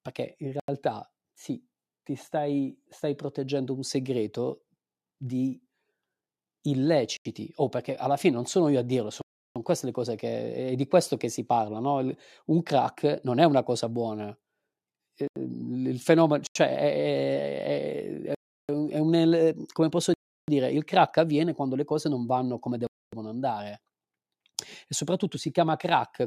perché in realtà sì, ti stai, stai proteggendo un segreto di illeciti, o oh, perché alla fine non sono io a dirlo, sono queste le cose che, è di questo che si parla, no? Il, un crack non è una cosa buona, il fenomeno, cioè è, è, è, un, è, un, come posso dire, il crack avviene quando le cose non vanno come devono andare e soprattutto si chiama crack